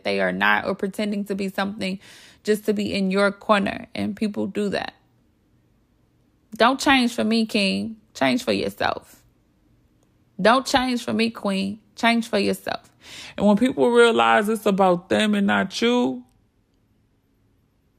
they are not or pretending to be something just to be in your corner. And people do that. Don't change for me, King. Change for yourself. Don't change for me, Queen. Change for yourself. And when people realize it's about them and not you,